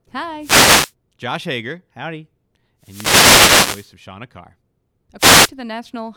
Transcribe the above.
Hi. Josh Hager. Howdy. And you just heard the voice of Shauna Carr. According to the National